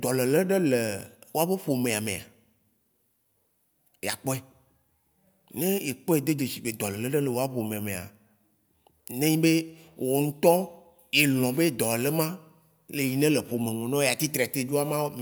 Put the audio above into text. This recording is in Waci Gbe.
dɔlele le wa be ƒomea mea ya kpɔe. Ne ekpɔe de dzeshi be dɔlele ɖe le wa ƒomea mea, ne enyi be wo ŋtɔ elɔ̃ be dɔlele ma le yi ne le ƒomeo nao o ya ten traiter doa ma